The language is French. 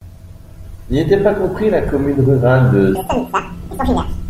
N'y étaient pas compris la commune rurale de Sosnitza et son finage.